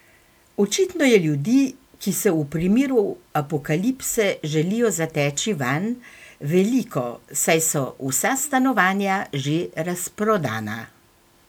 Očitno je ljudi, ki se v primeru apokalipse želijo zateči vanj, veliko, saj so vsa stanovanja že razprodana!